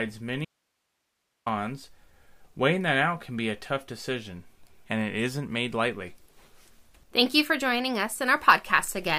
many cons. Weighing that out can be a tough decision, and it isn't made lightly. Thank you for joining us in our podcast again.